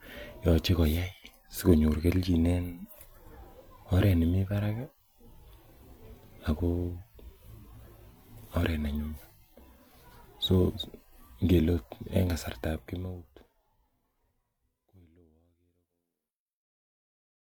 neyoche koyai sikonyor kelchin en oret nemii barak ih ako oret nenyumnyum so ngele ot en kasartab kemeut ko eleoo okere kobolji